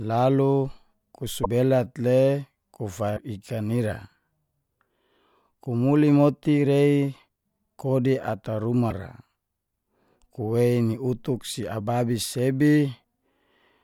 lalu kusubelak le kufar ikan ira kumuli moti rei kodi ata ruma ra kuwei ni utuk si ababis sebi